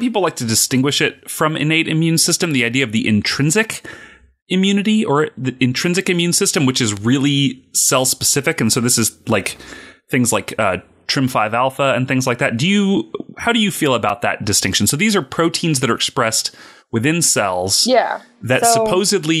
people like to distinguish it from innate immune system, the idea of the intrinsic immunity or the intrinsic immune system, which is really cell specific. And so this is like things like uh, TRIM5 alpha and things like that. Do you how do you feel about that distinction? So these are proteins that are expressed within cells yeah. that so, supposedly